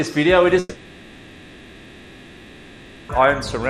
this video. It is I am surrounded